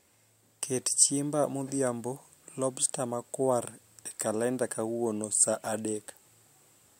ket chiemba modhiambo lobster makwar e kalenda kawuono saa adek